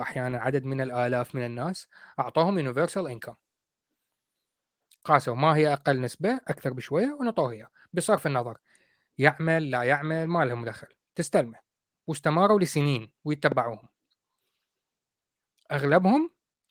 واحيانا عدد من الالاف من الناس اعطوهم يونيفرسال انكم. قاسوا ما هي اقل نسبه اكثر بشويه ونطوها بصرف النظر يعمل لا يعمل ما لهم دخل تستلمه واستمروا لسنين ويتبعوهم اغلبهم